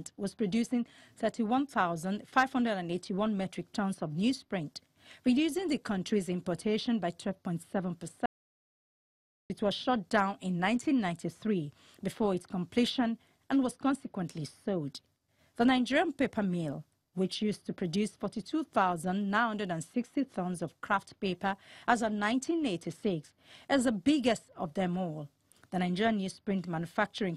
was producing 31,581 metric tons of newsprint, reducing the country's importation by 12.7% it was shut down in 1993 before its completion and was consequently sold. The Nigerian paper mill, which used to produce 42,960 tons of kraft paper as of 1986, is the biggest of them all. The Nigerian Newsprint Manufacturing